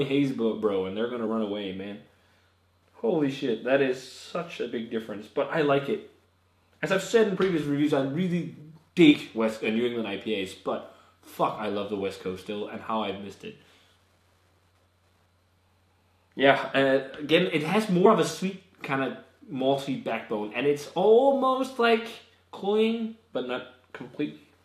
haze bro, and they're gonna run away, man. Holy shit, that is such a big difference. But I like it. As I've said in previous reviews, I really dig West and uh, New England IPAs, but fuck, I love the West Coast still and how I've missed it. Yeah, uh, again, it has more of a sweet kind of malty backbone, and it's almost like cloying, but not completely.